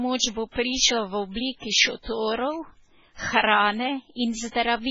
pomoč bo prišla v obliki šotorov, hrane in zdravil.